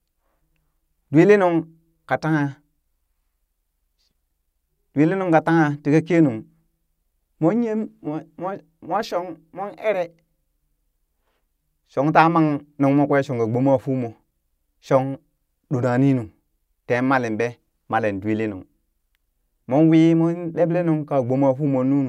dwili nuŋ ka tangha dwili nung kaa tanghe tii ka keenung moon yem mwa- mwa mwa shong moon eree shong taa mang nuŋ moo kwee shonka gbomaa fuu moo, shong ɗona ninuu teen malin ɓe malin dwili nuŋ moon wii moon ɗeɓlee nungka gboma fuma nunu